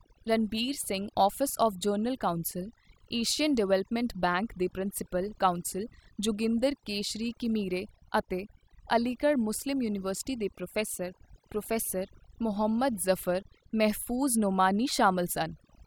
Ranbir Singh office of general counsel, Asian development bank ਦੇ principal counsel Joginder Keshari Ghimire ਅਤੇ Aligarh Muslim university ਦੇ professor, professor Muhammad Zafar Mahfooz Nomani ਸ਼ਾਮਲ ਸਨ।